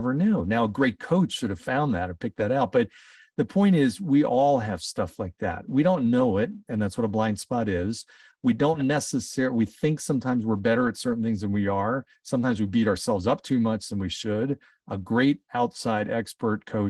never knew. Now, a great coach should have found that or picked that out. But the point is, we all have stuff like that. We don't know it, and that's what a blind spot is we don't necessarily we think sometimes we're better at certain things than we are sometimes we beat ourselves up too much than we should a great outside expert coach